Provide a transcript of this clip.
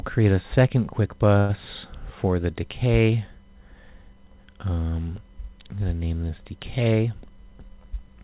create a second quick bus for the decay um, I'm going to name this decay.